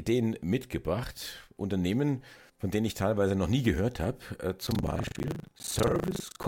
Ideen mitgebracht. Unternehmen, von denen ich teilweise noch nie gehört habe, äh, zum Beispiel Service